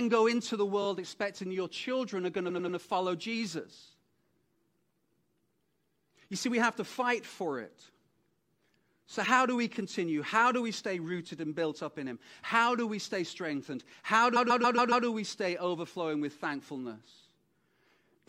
go into the world expecting your children children are going to follow Jesus. You see, we have to fight for it. So, how do we continue? How do we stay rooted and built up in Him? How do we stay strengthened? How do we stay overflowing with thankfulness?